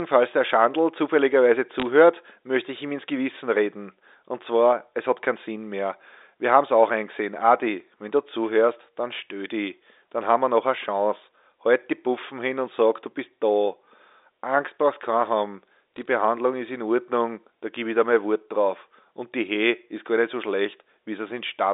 falls der Schandl zufälligerweise zuhört, möchte ich ihm ins Gewissen reden. Und zwar, es hat keinen Sinn mehr. Wir haben es auch eingesehen. Adi, wenn du zuhörst, dann stödi. Dann haben wir noch eine Chance. Halt die Puffen hin und sag, du bist da. Angst brauchst kein haben. Die Behandlung ist in Ordnung, da gebe ich da mein Wort drauf. Und die He ist gar nicht so schlecht wie sie es in Start